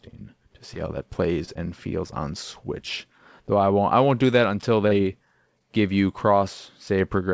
to see how that plays and feels on Switch. Though I won't, I won't do that until they give you cross save